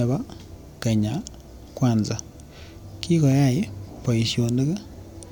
nebo Kenya kwanza kikoyai boisionik